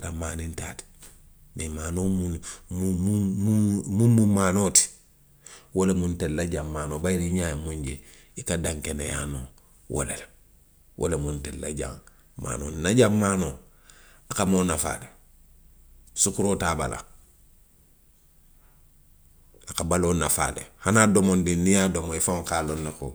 tara maani nteŋ a ti. Mee maanoo muŋ, muŋ, muŋ, muŋ, muŋ mu maanoo ti. wo lemu ntelu la jaw maanoo ti bayiri i ňaa muŋ je, i ka dankeneyaa noo wo le la. Wo lemu ntelu la jaw maanoo ti. Nna jaŋ maanoo. a ka moo nafaa le. Sukuroo te a bala. a ka baloo nafaa le. hani a domondiŋ niŋ i ye a domo, ifaŋo ka a loŋ ne